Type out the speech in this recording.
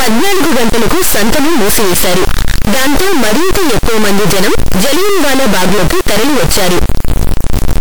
పద్నాలుగు గంటలకు సంతను మూసివేశారు, దాంతో మరింత ఎక్కువ మంది జనం జలియన్వాలా బాగ్లోకి తరలివచ్చారు.